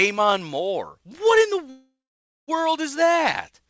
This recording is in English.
J'Mon Moore. What in the world is that?